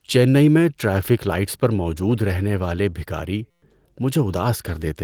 چنئی میں traffic lights پر موجود رہنے والے بھکاری مجھے اداس کر دیتے